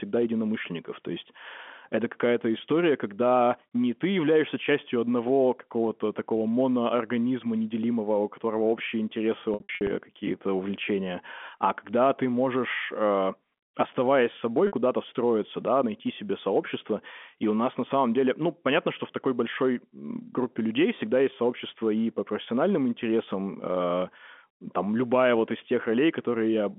всегда единомышленников. То есть это какая-то история, когда не ты являешься частью одного какого-то такого моноорганизма неделимого, у которого общие интересы, общие какие-то увлечения, а когда ты можешь э, оставаясь собой, куда-то встроиться, да, найти себе сообщество. И у нас на самом деле, ну, понятно, что в такой большой группе людей всегда есть сообщество и по профессиональным интересам, э, там любая вот из тех ролей, которые я,